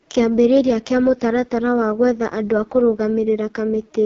Kĩambĩrĩria kĩa mũtaratara wa gwetha andũ a kũrũgamĩrĩra kamĩtĩ